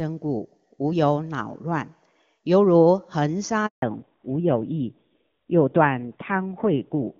生故，无有恼乱，犹如恒沙等无有意，又断贪恚故。